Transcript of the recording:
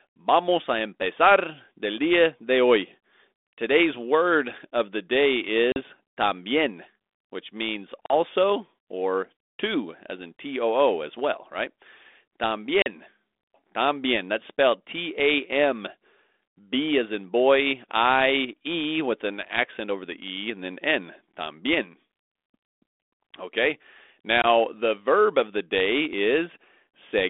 vamos a empezar del día de hoy. Today's word of the day is también, which means also or too, as in T O O as well, right? También. También. That's spelled T A M B as in boy, I, E with an accent over the E, and then N, también. Okay, now the verb of the day is